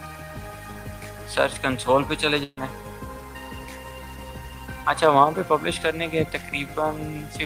search console पे चले जाना है अच्छा वहाँ पे पब्लिश करने के तकरीबन